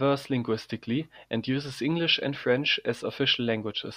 diverse linguistically and uses English and French as official languages.